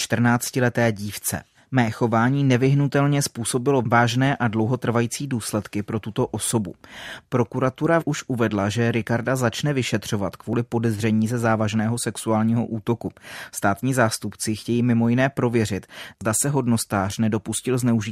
14-leté dívce. Mé chování nevyhnutelně způsobilo vážné a dlouhotrvající důsledky pro tuto osobu. Prokuratura už uvedla, že Ricarda začne vyšetřovat kvůli podezření ze závažného sexuálního útoku. Státní zástupci chtějí mimo jiné prověřit, zda se hodnostář nedopustil zneužití